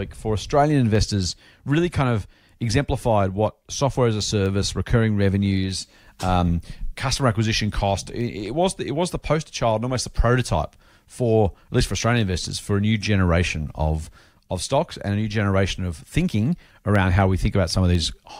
week for Australian investors, really kind of exemplified what software as a service, recurring revenues, um, customer acquisition cost. It, it, was the, it was the poster child and almost the prototype for at least for Australian investors for a new generation of of stocks and a new generation of thinking around how we think about some of these